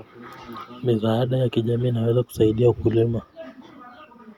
Misaada ya kijamii inaweza kusaidia wakulima.